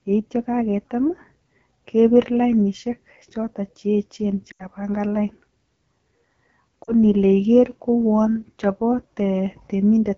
yeityo kageteem I kebir lainisiek choton cheyeechen chekapangan lain. Koni lee igeer koun chobot reminder